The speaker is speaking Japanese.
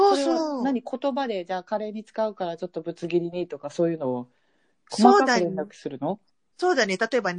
うそう。何言葉でじゃあカレーに使うからちょっとぶつ切りにとかそういうのを細かく連絡するのそうだね。例えば